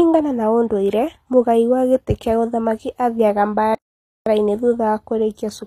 Kũringana na ũndũire, mũgai wa gĩtĩ kĩa ũthamaki athiaga mbaara-inĩ thutha wa kũrĩkia